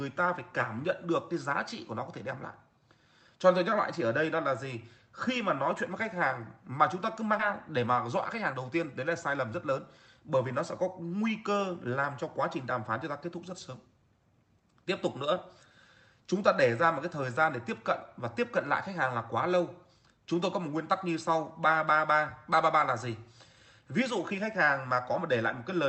ta phải cảm nhận được cái giá trị của nó có thể đem lại cho nên tôi nhắc lại chỉ ở đây đó là gì khi mà nói chuyện với khách hàng mà chúng ta cứ mang ra để mà dọa khách hàng đầu tiên đấy là sai lầm rất lớn bởi vì nó sẽ có nguy cơ làm cho quá trình đàm phán chúng ta kết thúc rất sớm tiếp tục nữa chúng ta để ra một cái thời gian để tiếp cận và tiếp cận lại khách hàng là quá lâu chúng tôi có một nguyên tắc như sau ba ba ba ba ba ba là gì ví dụ khi khách hàng mà có mà để lại một cái lời